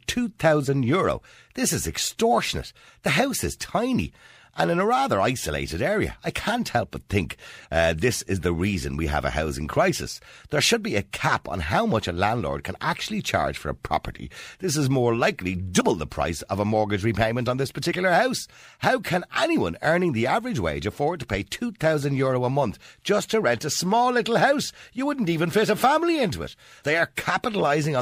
2,000 euro. This is extortionate. The house is tiny and in a rather isolated area. I can't help but think uh, this is the reason we have a housing crisis. There should be a cap on how much a landlord can actually charge for a property. This is more likely double the price of a mortgage repayment on this particular house. How can anyone earning the average wage afford to pay 2,000 euro a month just to rent a small little house? You wouldn't even fit a family into it. They are capitalising